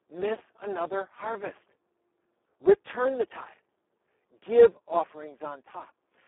miss another harvest. Return the tithe. Give offerings on top.